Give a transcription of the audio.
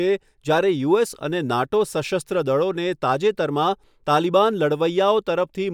છે જ્યારે યુએસ અને નાટો સશસ્ત્ર દળોને તાજેતરમાં તાલિબાન લડવૈયાઓ તરફથી